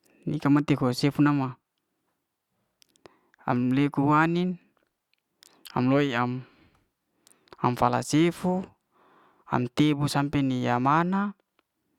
nika matik kua sefu ama am leku ai'nin am loy am am fala sifu am tebu sampe nia'mana